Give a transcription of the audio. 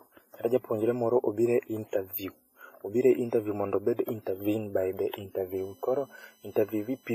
ka japuonjre moro obire interview obire interview mondo obed interviewed by the interviewee koro interviewee